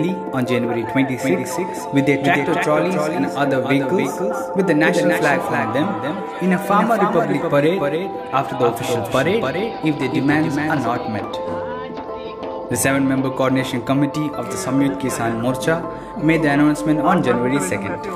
on January 26 with their tractor trolleys and other vehicles with the national flag on them in a farmer republic parade after the official parade if their demands are not met. The seven-member coordination committee of the Samyukt Kisan Morcha made the announcement on January